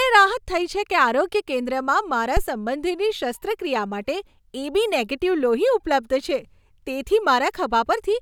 રાહત થઈ છે કે આરોગ્ય કેન્દ્રમાં મારા સંબંધીની શસ્ત્રક્રિયા માટે એ.બી. નેગેટીવ લોહી ઉપલબ્ધ છે. તેથી મારા ખભા પરથી